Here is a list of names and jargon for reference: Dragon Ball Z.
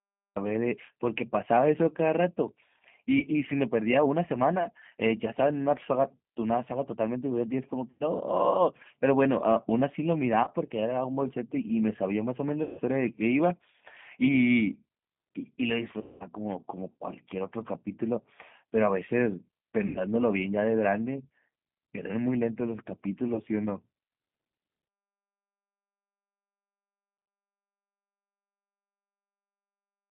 por saber, eh, porque pasaba eso cada rato. Y, y si me perdía una semana, eh, ya estaba en una saga, una saga totalmente diferente y es como que no. Pero bueno, a- aún así lo miraba porque era Dragon Ball Z y y me sabía más o menos historia de qué iba. Y, y, y lo disfrutaba como, como cualquier otro capítulo, pero a veces, pensándolo bien ya de grande, eran muy lentos los capítulos, ¿sí o no?